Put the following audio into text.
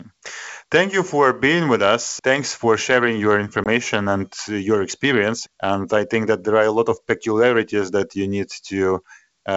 Thank you for being with us. Thanks for sharing your information and uh, your experience. And I think that there are a lot of peculiarities that you need to uh,